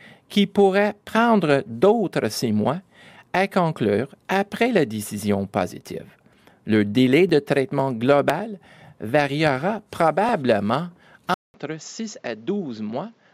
qui pourraient prendre d'autres six mois à conclure après la décision positive. Le délai de traitement global variera probablement entre 6 à 12 mois